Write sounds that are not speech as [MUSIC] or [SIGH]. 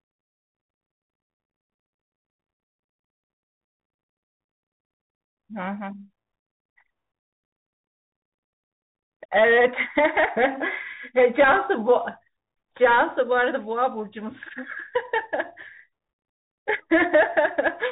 Hı hı. Evet. [LAUGHS] Cansu bu Cansu bu arada boğa burcumuz. [LAUGHS]